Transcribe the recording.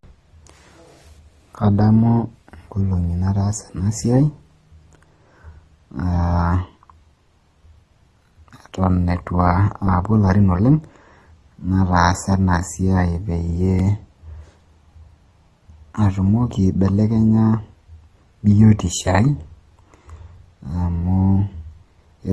kadamu inklongi nataasa ena siai, eton eitu aapuo larin oleng'nataasa ena siai peyie, atumoki aibelekenya biotisho ai, amu